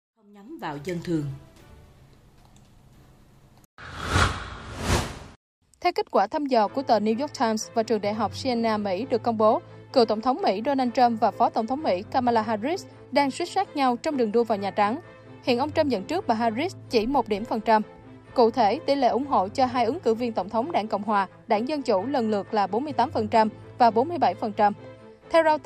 không nhắm vào dân thường. Theo kết quả thăm dò của tờ New York Times và trường đại học Siena Mỹ được công bố, cựu Tổng thống Mỹ Donald Trump và Phó Tổng thống Mỹ Kamala Harris đang suýt sát nhau trong đường đua vào Nhà Trắng Hiện ông Trump dẫn trước bà Harris chỉ một điểm phần trăm. Cụ thể, tỷ lệ ủng hộ cho hai ứng cử viên tổng thống đảng Cộng hòa, đảng Dân Chủ lần lượt là 48% và 47%. Theo